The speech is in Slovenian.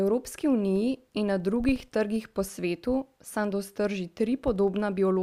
Evropski uniji in na drugih trgih po svetu Sandoz trži tri podobna